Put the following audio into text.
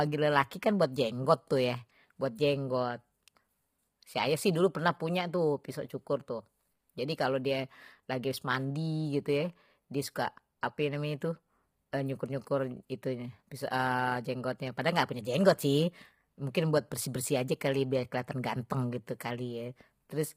bagi lelaki kan buat jenggot tuh ye, buat jenggot kayak ayah sih dulu pernah punya tuh pisau cukur tuh jadi kalau dia lagi wes mandi gitu ye dia suka apa namanya itu nyukut-ngikut itunya bisa jenggotnya padahal nggak punya jenggot sih mungkin buat bersih-bersih aja kali biar kelihatan ganteng gitu kali ye terus